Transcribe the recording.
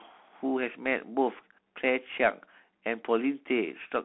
who has met both Claire Chiang and Paulin Tay Straughan